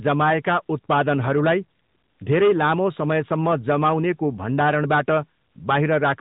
जमाएका उत्पादनहरूलाई धेरै लामो समयसम्म जमाउनेको भण्डारणबाट बाहिर